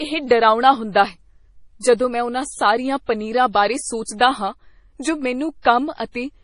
ਇਹ ਡਰਾਉਣਾ ਹੁੰਦਾ ਹੈ ਜਦੋਂ ਮੈਂ ਉਹਨਾਂ ਸਾਰੀਆਂ ਪਨੀਰਾਂ ਬਾਰੇ ਸੋਚਦਾ ਹਾਂ ਜੋ ਮੈਨੂੰ ਕੰਮ ਅਤੇ